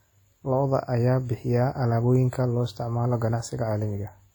Lo'da lo'da ayaa bixiya alaabooyinka loo isticmaalo ganacsiga caalamiga ah.